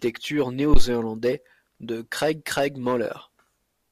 d'architecture néozélandais de Craig Craig Moller.